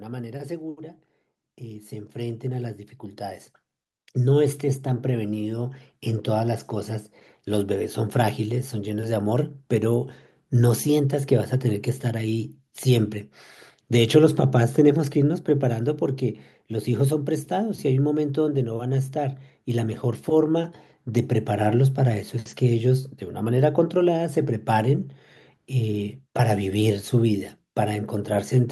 una manera segura, eh, se enfrenten a las dificultades. No estés tan prevenido en todas las cosas. Los bebés son frágiles, son llenos de amor, pero no sientas que vas a tener que estar ahí siempre. De hecho, los papás tenemos que irnos preparando porque los hijos son prestados y hay un momento donde no van a estar. Y la mejor forma de prepararlos para eso es que ellos, de una manera controlada, se preparen eh, para vivir su vida, para encontrarse